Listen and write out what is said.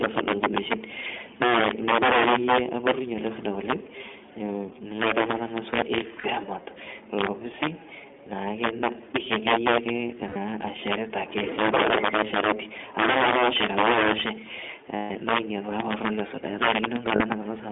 ele suda inkumeshin naa ina toki ake iye apoortunye suda oleng' ilo pising' nabikie ake iye naa ashereta ake aata naa ake ilo sherati naa ina paaportu ele suda etaa arikino enkata